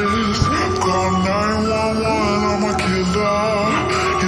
Call 911, I'm a killer You